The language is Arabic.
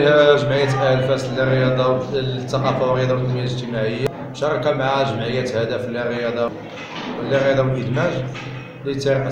عليه جمعيه فاس للرياضه للثقافه والرياضه والتنميه الاجتماعيه مشاركه مع جمعيه هدف للرياضه للرياضه والادماج اللي تابعتها